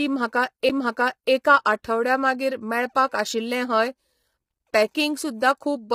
म्हाका एका आठवड्या मागीर मेळपाक आशिल्लें हय, पॅकिंग सुद्दां खूब